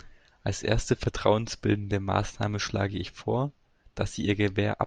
Als erste vertrauensbildende Maßnahme schlage ich vor, dass Sie ihr Gewehr